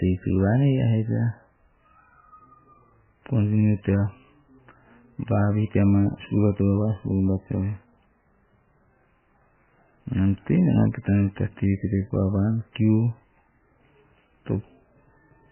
teitei vaan ei, e iaa he tea 'continue' tea vavihi tea maa skuru to vava- skuru bata eve. Nam tei mena pa taneo tea tei pete koa vaan, kiu.